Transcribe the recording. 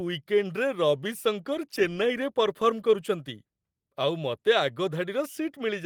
ୱିକେଣ୍ଡ୍‌ରେ ରବି ଶଙ୍କର ଚେନ୍ନାଇରେ ପରଫର୍ମ କରୁଚନ୍ତି, ଆଉ ମତେ ଆଗ ଧାଡ଼ିର ସିଟ୍